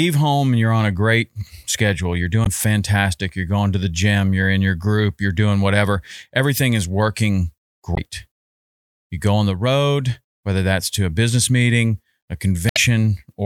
home and you're on a great schedule. You're doing fantastic. You're going to the gym, you're in your group, you're doing whatever. Everything is working great. You go on the road, whether that's to a business meeting, a convention,